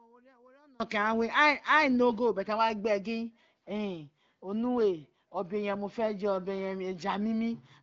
bobo wo ri olokeren ghan we aghan ee ne agho but aghan wa gin gbe re gin onuul obe eyen mo fe je obe eyen eja nimi